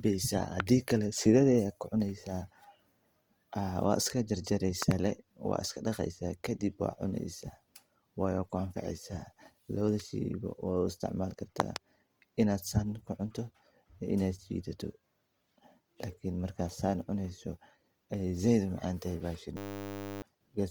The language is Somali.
fiitaminada, iyo